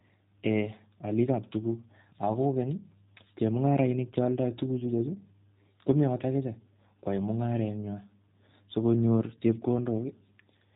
um alikap tuguk. Ako kokeny, chemung'arainik che aldoi tuguk chutochu, komeche akichek koae mungaret nywa, sikonyor chepkondok